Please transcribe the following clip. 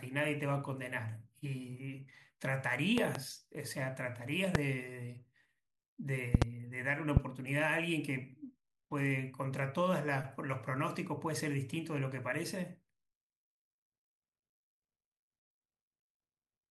y nadie te va a condenar. Y tratarías, o sea, tratarías de, de- de dar una oportunidad a alguien que puede, contra todos los pronósticos puede ser distinto de lo que parece.